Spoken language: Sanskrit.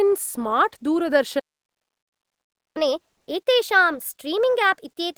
स्मार्ट् दूरदर्शने एतेषां स्ट्रीमिङ्ग् आप् इत्येतेषां